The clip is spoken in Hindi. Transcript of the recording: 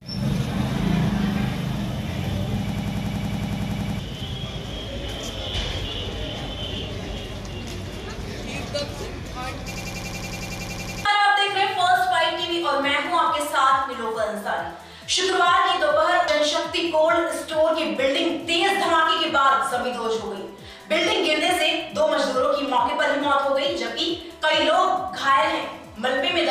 देख रहे हैं फर्स्ट फाइव टीवी और मैं हूं आपके साथ निलोक अंसारी शुक्रवार की दोपहर जनशक्ति कोल्ड स्टोर की बिल्डिंग तेज धमाके के बाद जमींदोज हो गई बिल्डिंग गिरने से दो मजदूरों की मौके पर ही मौत हो गई जबकि कई लोग घायल हैं मलबे में